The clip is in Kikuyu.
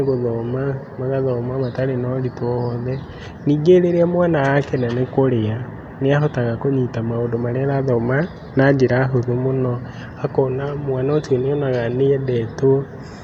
guthoma, magathoma matarĩ na ũritũ owothe. Ningĩ rĩrĩa mwana akena nĩkũrĩa nĩahotaga kũnyita maũndũ marĩa arathoma na njĩra hũthũ mũno, akona mwana ũcio nĩonaga nĩendetwo.